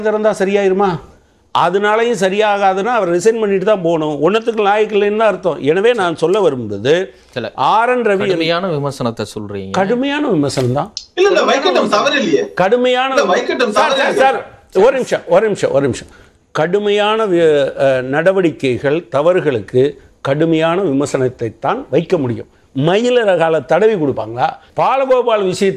திறந்தால் சரியாயிருமா அதனாலையும் சரியாகாதுன்னா அவர் ரிசைன் பண்ணிட்டு தான் போகணும் ஒன்றத்துக்கு லாய்க்கு இல்லைன்னு அர்த்தம் எனவே நான் சொல்ல வரும்போது ஆர் என் ரவி கடுமையான விமர்சனத்தை சொல்றீங்க கடுமையான விமர்சனம் தான் கடுமையான சார் ஒரு நிமிஷம் ஒரு நிமிஷம் ஒரு நிமிஷம் கடுமையான நடவடிக்கைகள் தவறுகளுக்கு கடுமையான விமர்சனத்தை தான் வைக்க முடியும் மயிலரகால தடவி கொடுப்பாங்களா பாலகோபால் விஷயத்தை